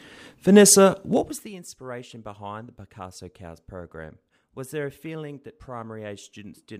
Vanessa, what was the inspiration behind the Picasso Cows program? Was there a feeling that primary age students didn't